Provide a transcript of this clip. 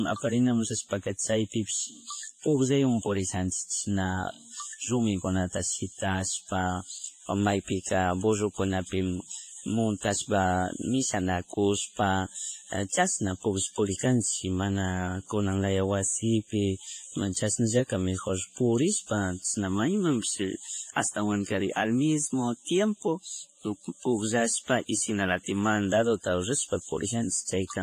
aparinaman rishapaka chyapipish pugllaywan purijanchik chishna rumikunata shitashpa maypi ka burrukunapi montashpa mishanakushpa, chashna pugllak purijanchik mana kunanalaya wasipi chashnallaka mejor purishpa chishna maymanpish ashtawankarin al mismo tiempo pugllashpa y shinalatik madadota urashpa purijanchik chaykan